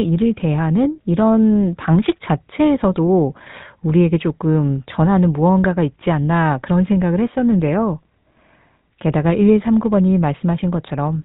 일을 대하는 이런 방식 자체에서도 우리에게 조금 전하는 무언가가 있지 않나 그런 생각을 했었는데요. 게다가 1139번님이 말씀하신 것처럼